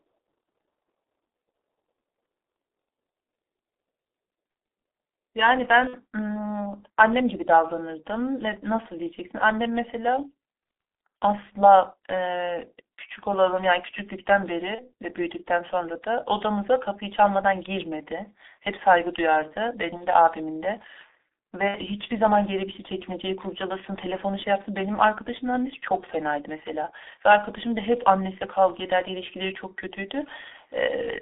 Yani ben mm, annem gibi davranırdım. Ne, nasıl diyeceksin? Annem mesela asla eee, küçük olalım yani küçüklükten beri ve büyüdükten sonra da odamıza kapıyı çalmadan girmedi. Hep saygı duyardı benim de abimin de ve hiçbir zaman gelip işte çekmeceyi kurcalasın telefonu şey yapsın. Benim arkadaşımın annesi çok fenaydı mesela ve arkadaşım da hep annesiyle kavga ederdi ilişkileri çok kötüydü. Eee,